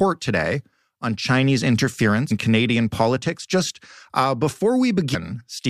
today on Chinese interference Canadian politics. Just uh, before we begin,